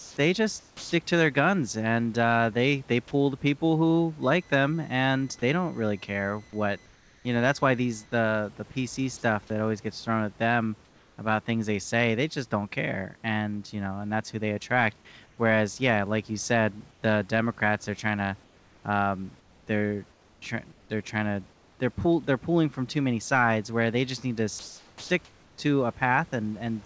they just stick to their guns and uh, they they pull the people who like them and they don't really care what you know. That's why these the the PC stuff that always gets thrown at them about things they say they just don't care and you know and that's who they attract whereas yeah like you said the democrats are trying to um, they're tr- they're trying to they're pull they're pulling from too many sides where they just need to s- stick to a path and and